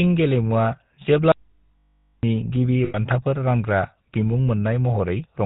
गेलेमुवा जेब्लाबो गिबि बान्थाफोर रानग्रा बिमुं मोन्नाय महरै